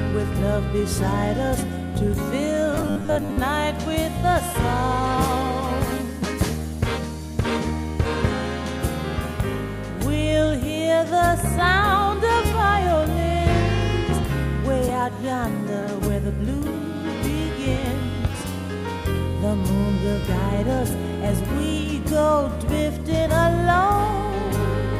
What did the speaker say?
with love beside us to fill the night with a song. We'll hear the sound of violins way out yonder where the blues begins. The moon will guide us as we go.